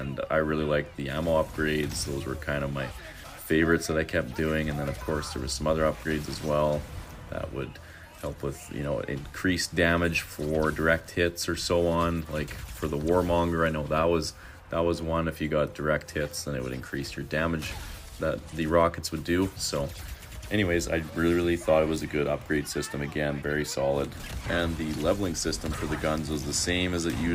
i really like the ammo upgrades those were kind of my favorites that i kept doing and then of course there was some other upgrades as well that would help with you know increased damage for direct hits or so on. Like for the warmonger, I know that was that was one. If you got direct hits, then it would increase your damage that the rockets would do. So Anyways, I really, really thought it was a good upgrade system again, very solid. And the leveling system for the guns was the same as it